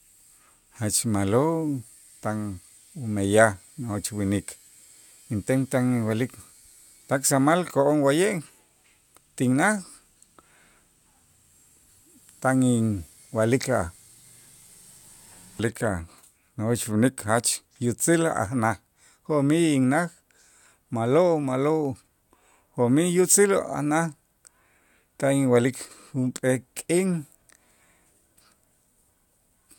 Jach ma'lo' tan umeyaj nojoch winik, inten tan inwa'lik tak samal ko'on wa'ye' tinnaj tan inwa'lik a' lik a' nojoch winik jach yutzil a' naj jo'mij innaj ma'lo' ma'lo jo'mij yutzil a' naj tan inwa'lik junp'ee k'in